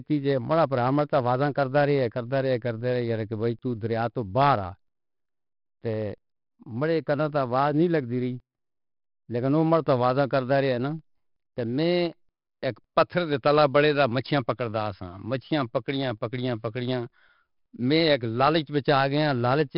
تیز سی۔ منا بھرا مندا آوازاں کردا رہیا کردا رہیا کردا رہیا لیکن بھئی تو دریا تو باہر آ تے کنا تو آواز نہیں لگ دے رہی لیکن عمر تو آواز کر دے رہی اے نا۔ تو میں اک پتھر تے تلے بڑے دا مچھیاں پکڑدا سی۔ مچھیاں پکڑدا، پکڑدا، پکڑدا۔ میں اک لالچ وچ آ گیا۔ لالچ